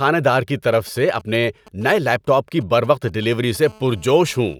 دار کی طرف سے اپنے نئے لیپ ٹاپ کی بروقت ڈیلیوری سے پرجوش ہوں۔